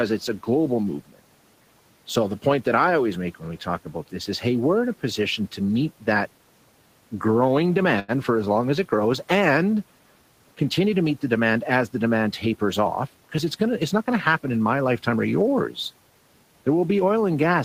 it's a global movement. So, the point that I always make when we talk about this is hey, we're in a position to meet that growing demand for as long as it grows and continue to meet the demand as the demand tapers off because it's going to it's not going to happen in my lifetime or yours there will be oil and gas